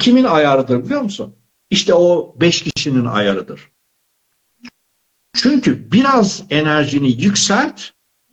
kimin ayarıdır biliyor musun? İşte o beş kişinin ayarıdır. Çünkü biraz enerjini yükselt,